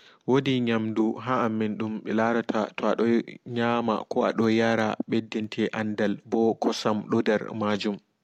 Wodi nyamdu ha amin dum ɓe larata toa nyama ko ado yara ɓeddinte andal ɓo kosam do nder maajum.